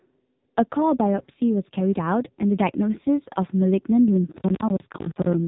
a core biopsy was carried out and the diagnosis of malignant lymphoma was confirmed